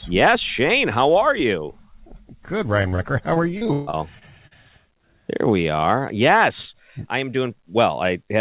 Yes, Shane. How are you? Good, Ryan Wrecker. How are you? oh. There we are. Yes, I am doing well. I had